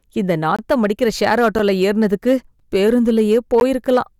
இந்த நாத்தமடிக்கிற ஷேர் ஆட்டோல ஏறுனதுக்கு, பேருந்துலயே போயிருக்கலாம்.